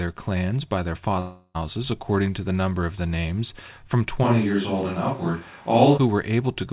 their clans, by their fathers' houses, according to the number of the names, from twenty years old and upward, all who were able to